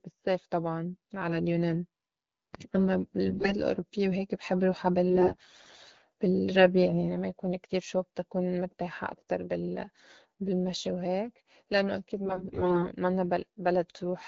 بالصيف طبعاً على اليونان. أمّا البلاد الأوروبيّة وهيك بحب روحا بال- بالرّبيع ما يكون كتير شوب تا كون مرتاحة أكتر بال- بالمشي وهيك لإنّو أكيد ما- ب- ما- منّا ب- بلد